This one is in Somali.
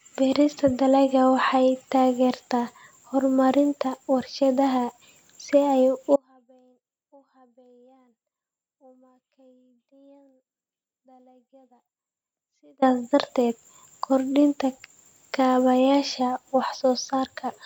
Beerista dalaggu waxay taageertaa horumarinta warshadaha si ay sidaas darteed kordhinta kaabayaasha wax soo saarka.